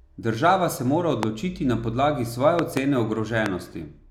Država se mora odločiti na podlagi svoje ocene ogroženosti.